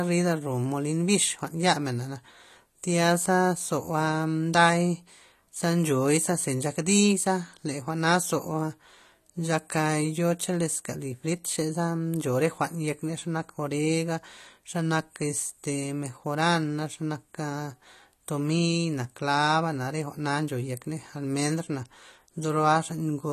rida ro molin bixa' jwa'n ya menba tyaza zou nday ze nchoy sa ze nchak dii'za le jwa'naza zou nchaka yo cho leska li fritxey za ncho re jwa'n yek ney ze nak oreg xa nak este mejorana xe nak tomiy na claba'na re jwa'na ncho yek ney, jwa'n almendr nzo roa'xa ngo